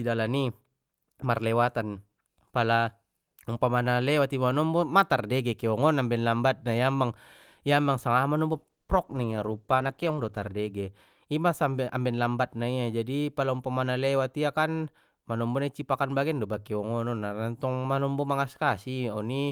dalan i marlewatan pala umpamana lewat iba manombo ma tardege keong on amben lambatna iambang-iambang sanga aha manombo prok rupana keong do tardege ima sambe amben lambatna nia pala umpamana lewat ia kan manombo na icipakan bage doba keong on non harana ntong manombo mangaskasi oni